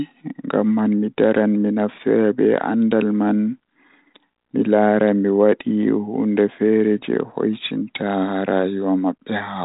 ngamman mi daran mi naftira be anndal man mi laari mi wadan ko nafata ɓe haa rayuwa mabɓe haa